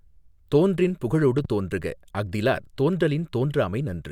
தோன்றின் புகழொடு தோன்றுக அஃதிலார் தோன்றலின் தோன்றாமை நன்று